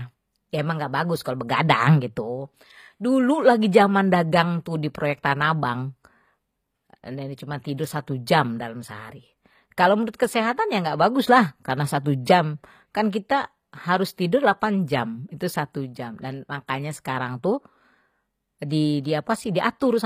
emang nggak bagus kalo begadang gitu, dulu lagi zaman dagang tuh di proyek tanah abang cuma tidur satu jam dalam sehari kalau menurut kesehatan ya nggak bagus lah karena satu jam kan kita harus tidur delapan jam itu satu jam dan makanya sekarang tuh di apa sih diatur